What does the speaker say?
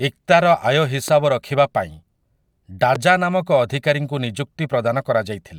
ଇକ୍ତାର ଆୟ ହିସାବ ରଖିବା ପାଇଁ ଡା଼ଜା ନାମକ ଅଧିକାରୀଙ୍କୁ ନିଯୁକ୍ତି ପ୍ରଦାନ କରାଯାଇଥିଲା ।